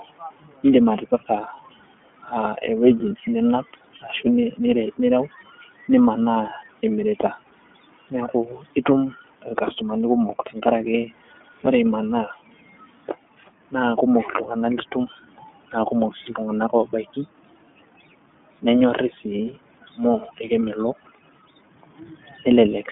idim atipika, aa ewueji ninap, ashu nireu nimanaa imirita. neeku itum ilkastomani kumok tenkaraki ore imanaa naa kumok iltunganak litum. naa kumok sii iltunganak oobaiki. nenyorri sii. amu ekemelok melelek